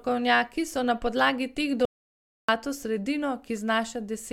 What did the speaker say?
Strokovnjaki so na podlagi teh zlato sredino, ki znaša